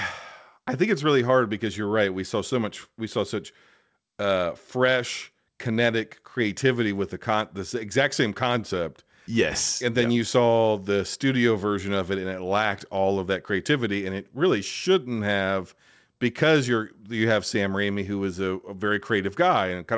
I think it's really hard because you're right. We saw so much. We saw such uh, fresh, kinetic creativity with the con this exact same concept. Yes, and then yep. you saw the studio version of it, and it lacked all of that creativity, and it really shouldn't have because you're you have Sam Raimi, who is a, a very creative guy and kind